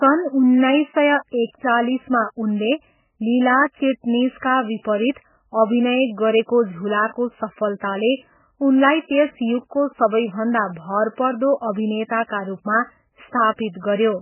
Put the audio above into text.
सन् उन्नाइस सय एकचालिसमा उनले लीला चिटनिसका विपरीत अभिनय गरेको झुलाको सफलताले उनलाई त्यस युगको सबैभन्दा भरपर्दो अभिनेताका रूपमा स्थापित गऱ्यो।